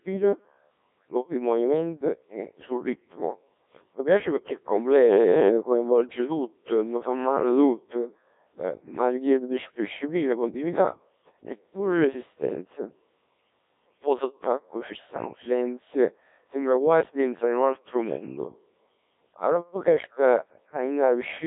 respiro, ngopp 'e movimenti e sul ritmo. M' piace pecchè è completo, mi coinvolge tutto, mi fa male tutto. Mi richiede disciplina, continuità e pure resistenza. Poi sott'acqua ci sta nu silenzio. Sembra quasi di entrare in un altro mondo. Aropp ca esco 'a dint 'a piscina